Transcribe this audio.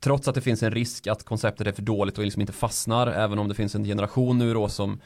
trots att det finns en risk att konceptet är för dåligt och liksom inte fastnar, även om det finns en generation nu då som